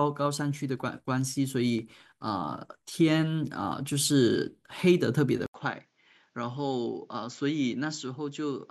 高山区的关关系，所以啊、天啊、就是黑的特别的快，然后啊、所以那时候就